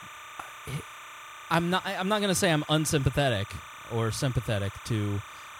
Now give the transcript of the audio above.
I'm not. I'm not going to say I'm unsympathetic or sympathetic to.